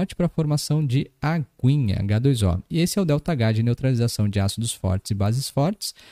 para a formação de aguinha, H2O. E esse é o ΔH de neutralização de ácidos fortes e bases fortes,